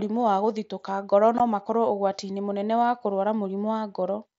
mũrimũ wa kũthitũka ngoro no makorũo ũgwati-inĩ mũnene wa kũrũara mũrimũ wa ngoro.